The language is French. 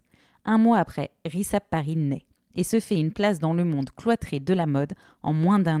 Un mois après, Rissab Paris naît et se fait une place dans le monde cloîtré de la mode en moins d'un